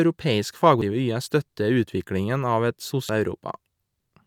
europeisk fagbevegelse, inklusive YS, støtter utviklingen av et sosialt Europa.